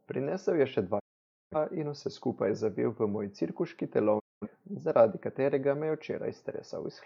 Prinesel je še dva in vse skupaj zavil v moj cirkuški telovnik, zaradi katerega me je včeraj stresal iz